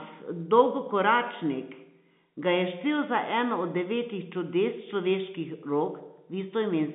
Dolgokoračnik ga je štel za eno od devetih čudes človeških rok v istoimenski